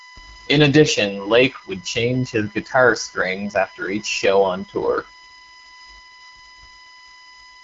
In addition, Lake would change his guitar strings after each show on tour.